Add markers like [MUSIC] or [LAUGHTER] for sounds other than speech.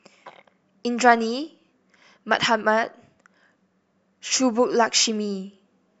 [NOISE] Indranee Mahatma Subbulakshmi